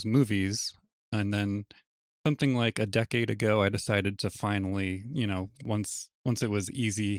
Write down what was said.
movies. And then something like a decade ago, I decided to finally, you know, once once it was easy